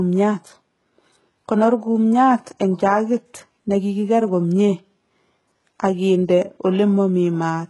kumiat. Konor kumiat eng chagit ne kigiger komia ak inde olemami mat